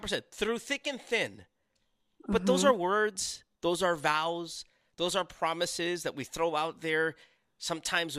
said, through thick and thin. But mm-hmm. those are words, those are vows, those are promises that we throw out there sometimes